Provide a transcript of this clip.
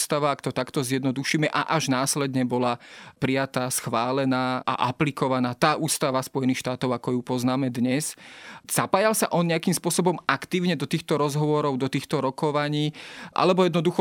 ústava, ak to takto zjednodušíme, a až následne bola prijatá, schválená a aplikovaná tá ústava Spojených štátov, ako ju poznáme dnes. Zapájal sa on nejakým spôsobom aktívne do týchto rozhovorov, do týchto rokovaní, alebo jednoducho